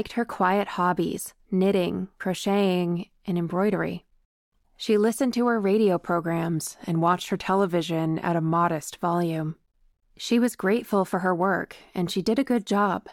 her quiet hobbies knitting, crocheting, and embroidery. She listened to her radio programs and watched her television at a modest volume. She was grateful for her work, and she did a good job.